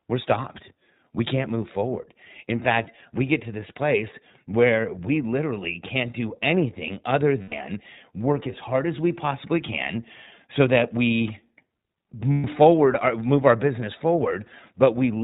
We're stopped. We can't move forward. In fact, we get to this place where we literally can't do anything other than work as hard as we possibly can so that we move forward, uh, move our business forward. But we